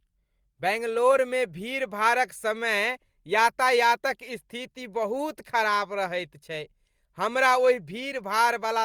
बैंगलोरमे भीड़भाड़क समय यातायातक स्थिति बहुत खराब रहैत छै। हमरा ओहि भीड़भाड़ बला